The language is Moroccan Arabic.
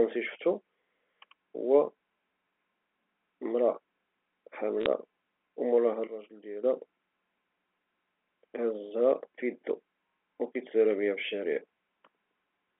شتو هو مرا حاملة وموراها الرجل ديالها هازها بيدو وكيتسارا بها في الشارع